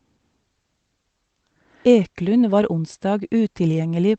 Eklund var onsdag utilgjengelig